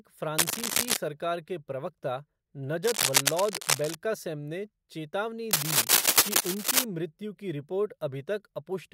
फ़्रांसीसी सरकार के प्रवक्ता, नजत वल्लौद बेल्कासेम ने चेतावनी दी कि उनकी मृत्यु की रिपोर्ट अभी तक अपुष्ट